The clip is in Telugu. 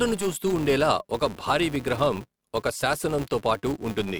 చూస్తూ ఉండేలా ఒక భారీ విగ్రహం ఒక శాసనంతో పాటు ఉంటుంది.